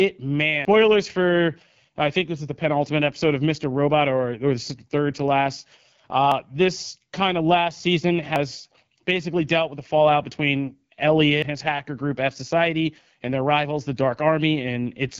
it man spoilers for i think this is the penultimate episode of mr robot or, or the third to last uh, this kind of last season has basically dealt with the fallout between elliot his hacker group fsociety and their rivals the dark army and its